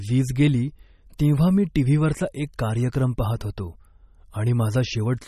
वीज गेली तेव्हा मी टी.व्ही.वरचा एक कार्यक्रम पाहत होतो आणि माझा शेवट